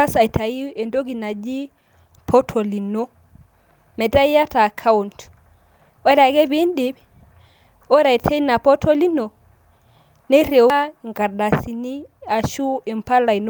aitayu entoki naji portal ino metaa iyata account. Ore ake pee idip, ore teina portal ino nirriwaa nkardasini ashu impala